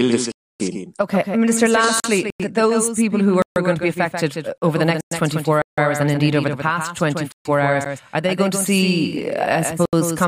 build a scheme. Okay, Minister. Lastly, that those people who are going to be affected uh, over the next 24 hours, and indeed over the past 24 hours, are they going to see, uh, I suppose,